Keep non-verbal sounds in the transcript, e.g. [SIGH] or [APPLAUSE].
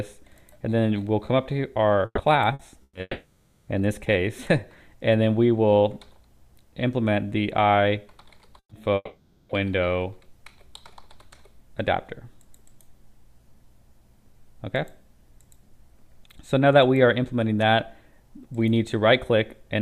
this, and then we'll come up to our class, this, in this case, [LAUGHS] and then we will implement the i info window adapter. Okay. So now that we are implementing that, we need to right click and